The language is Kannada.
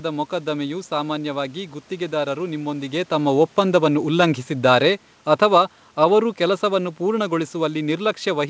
ಮೊಕದ್ದಮೆಯು, ಸಾಮಾನ್ಯವಾಗಿ ಗುತ್ತಿಗೆದಾರರು ನಿಮ್ಮೊಂದಿಗೆ ತಮ್ಮ ಒಪ್ಪಂದವನ್ನು ಉಲ್ಲಂಘಿಸಿದ್ದಾರೆ ಅಥವಾ ಅವರು ಕೆಲಸವನ್ನು ಪೂರ್ಣಗೊಳಿಸುವಲ್ಲಿ ನಿರ್ಲಕ್ಷ್ಯ